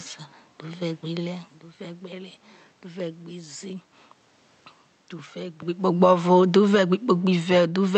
ovo udhu ive gbe ikpe gbo ive udhu ivegbe